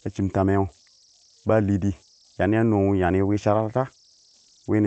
chɪm tamɛ wɔ. ba lɪdɪ, yanɪ a nɔ ɪng yanɪ, wɪ nɪ-